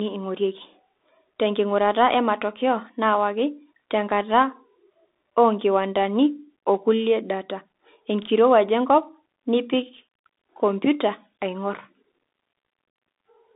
eingorieki; tenkingurata e matokeo naawaki tenkata oonkiwandani okulie data enkirowuaj enkop nipik kompita aingorr.